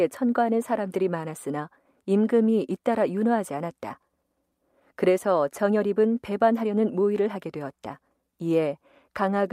천거하는 사람들이 많았으나 임금이 잇따라 윤호하지 않았다. 그래서 정열입은 배반하려는 모의를 하게 되었다. 이에 강학을